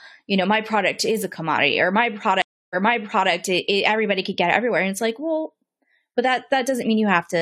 you know, my product is a commodity or my product it, it, everybody could get it everywhere. And it's like, well, but that that doesn't mean you have